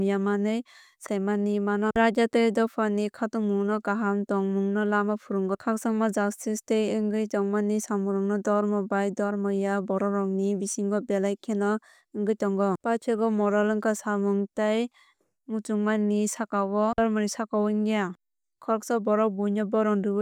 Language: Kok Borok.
hwnwi saimanwi mano. Raida tei dophani khatungmarokbo kaham tongmungno lama phurwgo. khakchangma justice tei wngwi tongmani samungrok dhormo bai dhormo ya borokrokni bisingo belai kheno wngwi tongo. Paithago moral wngkha samung tei muchungma ni sakao dhormo ni sakao wngya. Khoroksa borok buino borom rwwi